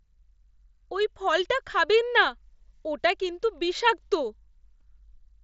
ওই ফলটা খাবেন না। ওটা কিন্তু বিষাক্ত।